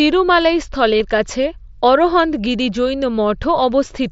তিরুমালাই স্থলের কাছে অরহন্তগিরি জৈন মঠও অবস্থিত।